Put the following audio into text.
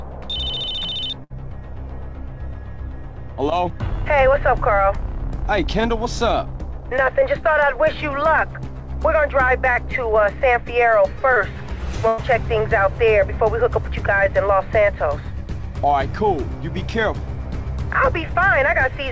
Hello? Hey, what's up, Carl? Hey, Kendl, what's up? Nothing, just thought I'd wish you luck. We're gonna drive back to uh, San Fierro first. Wanna check things out there before we hook up with you guys in Los Santos. Alright, cool. You be careful. I'll be fine. I got Cesar